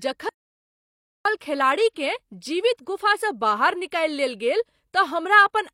जखन खिलाड़ीकेँ जीवित गुफासँ बाहर निकालि लेल गेल तऽ हमरा अपन